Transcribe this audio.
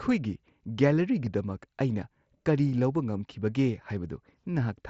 ꯑꯩꯈꯣꯏꯒꯤ ꯒꯦꯂꯔꯤꯒꯤꯗꯃꯛ ꯑꯩꯅ ꯀꯔꯤ ꯂꯧꯕ ꯉꯝꯈꯤꯕꯒꯦ ꯍꯥꯢꯕꯗꯣ ꯅꯍꯥꯛ